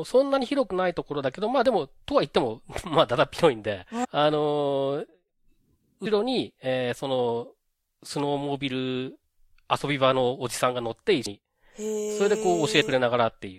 そんなに広くないところだけど、まあでも、とは言っても、まあだだっ広いんで、はあの、後ろに、えー、その、スノーモービル遊び場のおじさんが乗って一に、へそれでこう教えくれながらってい